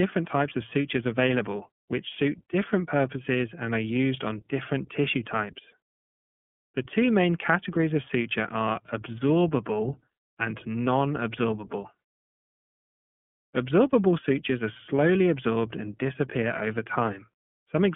different types of sutures available, which suit different purposes and are used on different tissue types. The two main categories of suture are absorbable and non absorbable. Absorbable sutures are slowly absorbed and disappear over time. Some